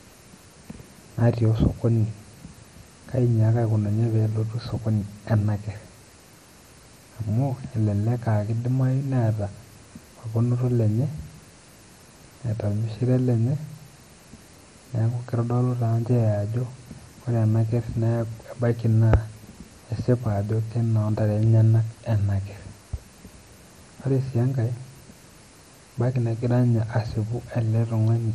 natii osokoni kai inyiaka aikununye pelotu sokoni ena kerr amu elelek aa kidimai neeta orponoto lenye neeta ormishire lenye neeku kitodolu taa nchere ajo ore ena kerr nee ebaiki naa esipa ajo kenontare enyenak ena kerr ore sii enkae ebaiki negira inye asipu ele tung'ani